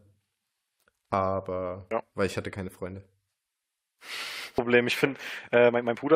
Aber, ja. weil ich hatte keine Freunde. Problem. Ich finde, äh, mein, mein, Bruder